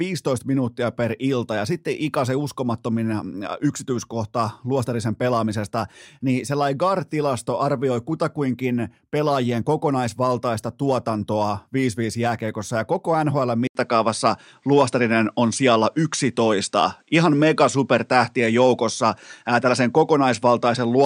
15 minuuttia per ilta ja sitten Ika se uskomattomin äh, yksityiskohta Luostarisen pelaamisesta, niin sellainen GAR-tilasto arvioi kutakuinkin pelaajien kokonaisvaltaista tuotantoa 5-5 jääkeikossa ja koko NHL mittakaavassa Luostarinen on siellä 11. Ihan mega supertähtien joukossa ää, tällaisen kokonaisvaltaisen